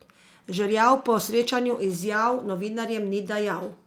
Žerjav po srečanju izjav novinarjem ni dajal.